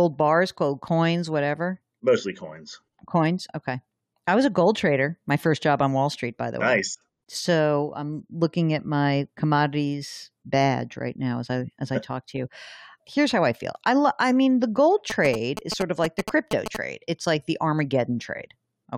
gold bars, gold coins, whatever. Mostly coins. Coins. Okay. I was a gold trader. My first job on Wall Street, by the way. Nice. So I'm looking at my commodities badge right now as I as I talk to you here's how I feel. I lo- I mean, the gold trade is sort of like the crypto trade. It's like the Armageddon trade.